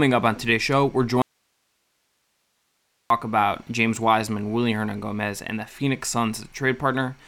up on today's show, we're joined talk about James Wiseman, William Hernangomez, and the Phoenix Suns trade partner.